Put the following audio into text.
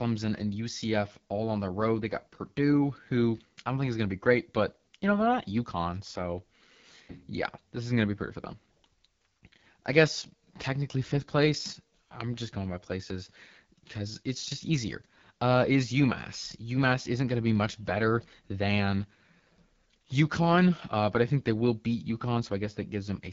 Clemson, and UCF all on the road. They got Purdue, who I don't think is going to be great, but, you know, they're not UConn, so yeah, this is going to be pretty for them. I guess technically fifth place. I'm just going by places because it's just easier uh, is UMass. UMass isn't going to be much better than UConn, uh, but I think they will beat UConn, so I guess that gives them a